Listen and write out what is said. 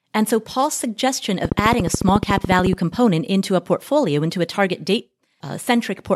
And so Paul's suggestion of adding a small cap value component into a portfolio, into a target date uh, centric